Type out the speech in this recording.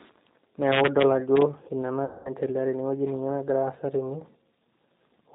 eang'.Neaku idol ajo ina nagira aendelea tene wueji, ninye nagira aasa tene.